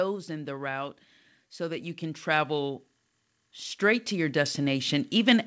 chosen the route so that you can travel straight to your destination, even